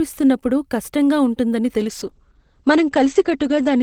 అనుభవిస్తున్నప్పుడు కష్టంగా ఉంటుందని తెలుసు! మనం కలిసికట్టుగా దాన్ని